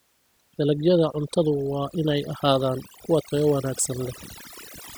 Dalagyada cuntadu waa inay ahaadaan kuwo tayo wanaagsan leh.